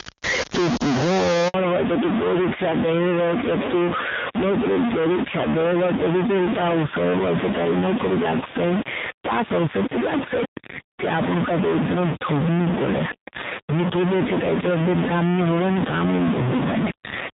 आपने इत्रांग थुबानों भी पड़े। कारण चोड़ दिन काम ने होगे, कुद्धू काम